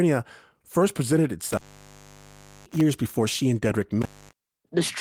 first presented years before she and Dederick met the stress